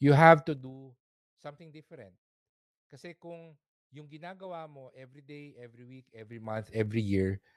you have to do something different. Kasi kung yung ginagawa mo every day, every week, every month, every year